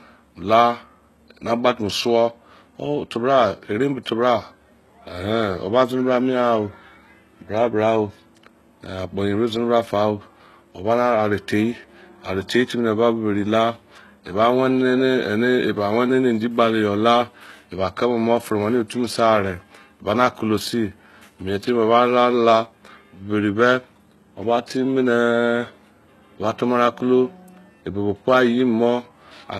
la suo oh tebra oh ere mo tebra o ehn o zine bra mien o bra bra o ehn akpo yerin bo zine bra fa o. ware re tei timi ne ba buboru la ba usene ne indi gbale ur la eba keme mo fere wene me otu sare ban na kule sin mien timi ba ware la egberi gbe timi ne ba tamara kulu eba ke pai ye mo